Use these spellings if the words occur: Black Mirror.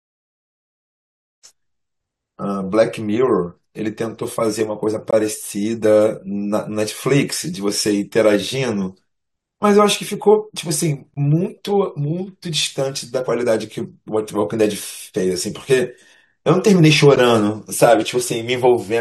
ah, Black Mirror, ele tentou fazer uma coisa parecida na na Netflix, de você interagindo, mas eu acho que ficou, tipo assim, muito, muito distante da qualidade que o What- Walking Dead fez, assim, porque eu não terminei chorando, sabe? Tipo assim, me envolvendo,